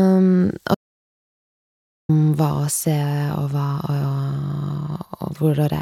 Og hva å se og hva å å hvor å rei